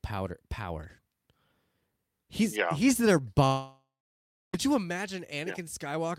powder power. He's yeah. he's their boss Could you imagine Anakin yeah. Skywalker